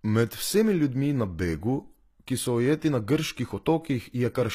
Med vsemi ljudmi na begu, ki so ujeti na grških otokih, je kar